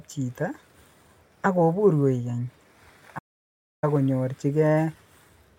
chito , ak kobur koikeny akomotokonyorjikee